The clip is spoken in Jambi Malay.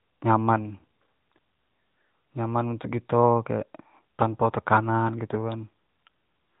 nyaman. Nyaman untuk kito kek tanpa tekanan gitu kan,